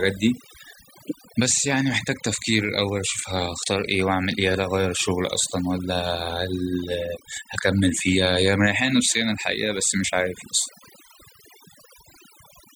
دي بس يعني محتاج تفكير الأول أشوف هختار إيه وأعمل إيه هل أغير الشغل أصلا ولا هل هكمل فيها هي مريحاني نفسيا الحقيقة بس مش عارف لسه.